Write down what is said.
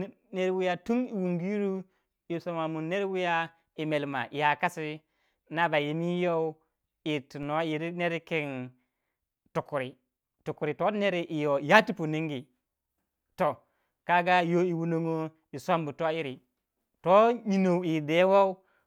ner wiya tun wungi yiru yiso ma min ner wuya yi melma iya kasi nah ba yimin yoh iri ti ner kin tukuri. toh ner wu yo ya tu pu ningi toh yi wunongo yisombu toh yiri toh nyinow wu yidewow.